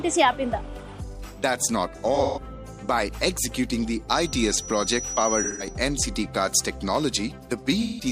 T C By executing the ITS project powered MCT cards technology, the BMTC